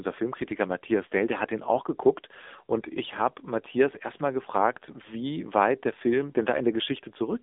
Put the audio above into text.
Filmkritiker Matthias Dell, der hat den auch geguckt. Und ich habe Matthias erstmal gefragt, wie weit der Film denn da in der Geschichte zurückgeht.